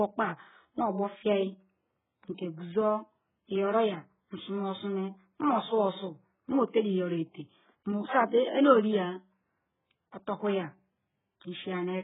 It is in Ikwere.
ogbokpan nu ogbo tiannyi nkewuzo Iyoroyan nsumeosume nmaosuosu nmotediiyoro-ete nmowosia onoriya otahuyia nyisi neki